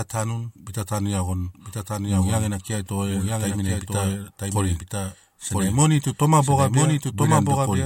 tanuni bita tanu iagoni mo gia gena kira tore taimina bita korini sena moni tu toma bo gabia